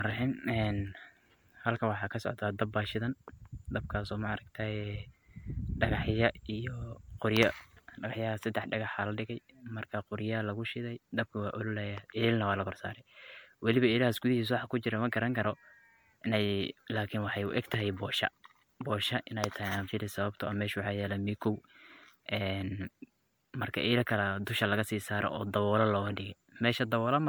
Rahiim, een halkan waxa kasocda daab ayaa shidaan, daabkaso maa aragtaay dagaxyaa iyo qooryaa dagaxyaha sadax dagax ayaa ladigii markaa qooryaa laguu shidii dabkaa waa ololayaa, eelanaa waa lakoor saari , walibaa eelahaa guudihisa waxa kujiro magarani karo, lakini wexey uegtahay boshoo. Boosha ineey tahay ayaan filii sababto aah meshaa waxaa yalaa mikoow een markaa elaa kale ayaa dushaa lagaa sisaree oo dawoole logaa digee. Meshaa dawoolee